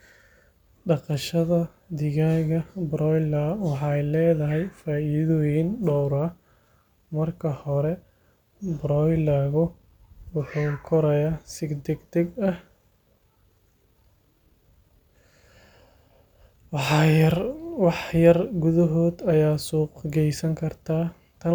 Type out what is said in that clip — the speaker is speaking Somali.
Dhaqashada digaaga broiler waxay leedahay faa’iidooyin dhowr ah. Marka hore, broiler-ku wuxuu korayaa si degdeg ah, wax yar gudahood ayaad suuq geysan kartaa. Tan